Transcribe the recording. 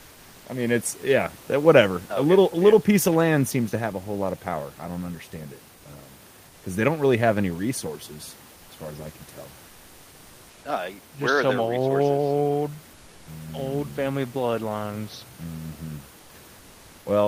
i mean it's yeah whatever okay. a little a little yeah. piece of land seems to have a whole lot of power i don't understand it um because they don't really have any resources as far as i can tell uh, where are their resources old mm. old family bloodlines mm-hmm. well